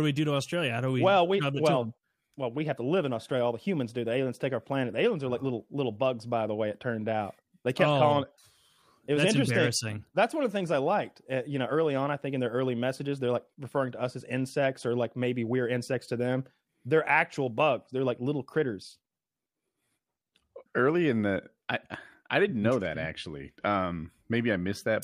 do we do to Australia? How do we? Well, we well, well, we have to live in Australia. All the humans do. The aliens take our planet. The aliens are like little little bugs. By the way, it turned out they kept oh, calling. It, it was that's interesting. That's one of the things I liked. Uh, you know, early on, I think in their early messages, they're like referring to us as insects, or like maybe we're insects to them. They're actual bugs. They're like little critters early in the I I didn't know that actually. Um, maybe I missed that